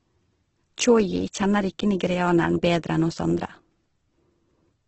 Tchoyi kjenner ikke nigerianeren bedre enn oss andre